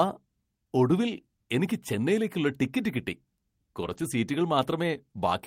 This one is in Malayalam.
ഒടുവിൽ എനിക്ക് ചെന്നൈയിലേക്കുള്ള ടിക്കറ്റ് കിട്ടി. കുറച്ച് സീറ്റുകൾ മാത്രമേ